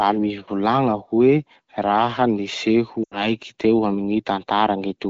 Mba mivolagna hoe raha-niseho raiky teo amy gny tantaran'i